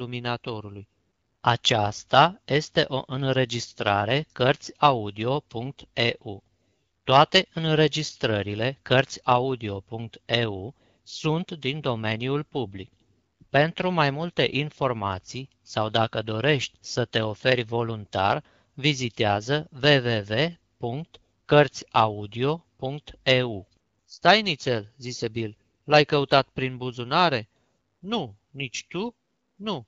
luminatorului. Aceasta este o înregistrare cărțiaudio.eu. Toate înregistrările cărțiaudio.eu sunt din domeniul public. Pentru mai multe informații sau dacă dorești să te oferi voluntar, vizitează www.cărțiaudio.eu. Stai nițel, zise Bill, l-ai căutat prin buzunare? Nu, nici tu? Nu,